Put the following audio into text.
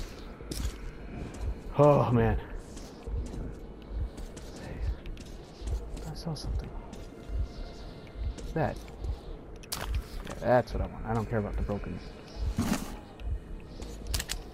Oh, man. I saw something. That. Yeah, that's what I want. I don't care about the broken